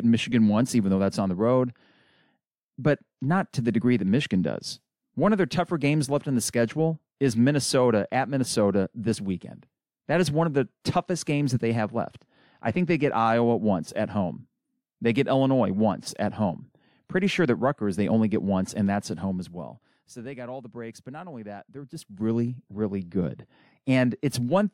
Michigan once, even though that's on the road, but not to the degree that Michigan does. One of their tougher games left in the schedule is Minnesota at Minnesota this weekend. That is one of the toughest games that they have left. I think they get Iowa once at home. They get Illinois once at home. Pretty sure that Rutgers they only get once, and that's at home as well. So they got all the breaks, but not only that, they're just really, really good. And it's one